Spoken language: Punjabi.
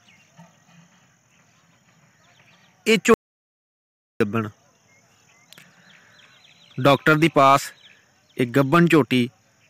ਇਹ ਝੋਟੀ ਗੱਬਣ ਡਾਕਟਰ ਦੀ ਪਾਸ ਇਹ ਗੱਬਣ ਝੋਟੀ